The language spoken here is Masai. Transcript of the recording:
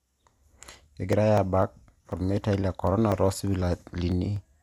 Dyspareunia o dysmenorrhea(Osarge oloapa ota emion